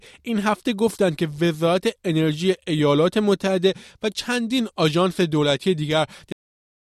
این هفته گفتند که وزارت انرژی ایالات متحده و چندین آژانس دولتی دیگر در کمپین